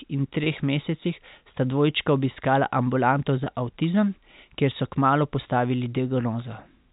in treh mesecih sta dvojčka obiskala ambulanto za avtizem, kjer so kmalu postavili diagnozo.